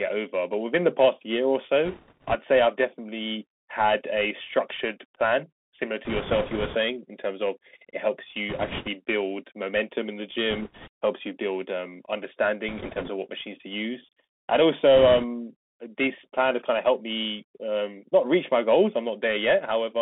get over. But within the past year or so, I'd say I've definitely had a structured plan, similar to yourself, you were saying, in terms of it helps you actually build momentum in the gym, helps you build um, understanding in terms of what machines to use. And also, um, this plan has kind of helped me um, not reach my goals. I'm not there yet. However,